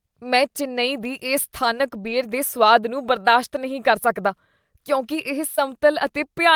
ਮੈਂ ਚੇਨੱਈ ਦੀ ਇਸ ਸਥਾਨਕ ਬੀਅਰ ਦੇ ਸੁਆਦ ਨੂੰ ਬਰਦਾਸ਼ਤ ਨਹੀਂ ਕਰ ਸਕਦਾ ਕਿਉਂਕਿ ਇਹ ਸਮਤਲ ਅਤੇ